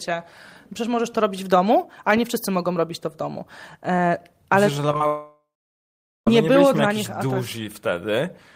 wiecie, przecież możesz to robić w domu, ale nie wszyscy mogą robić to w domu. E, ale Myślę, że dla małych Nie, My nie było byliśmy jakiś duzi wtedy